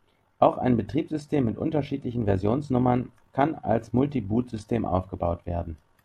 Auch ein Betriebssystem mit unterschiedlichen Versionsnummern kann als Multi-Boot-System aufgebaut werden.